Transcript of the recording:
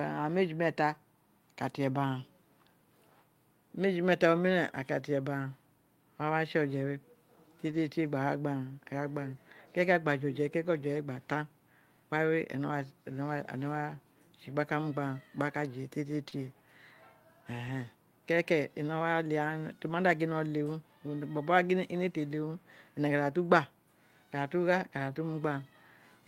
meji meeta a ka te eba ghan meji meeta omiren a ka te eba ghan a wa tse oje we tietietie gba gha gba ghan keke a gba ije oje we keke oje gba tan wawe ene wa tse gba uu gba ghan gba ka je tietietie kekeke ino wa le aghan to ma da gin ino le wun bobo wa gin ino een te le wun ene ka datu gba ene ka ka datu gha aka datu mu gbagbhan